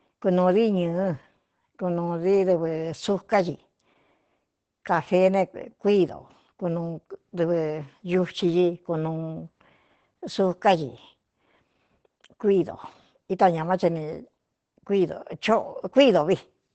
di ñɨ̄ɨ́ kunūu d dɨvɨ sucá i kāfee ne kuído kunu dɨvɨ uchi i kunuu sucá ikuídita ñāmá che ne kdkuído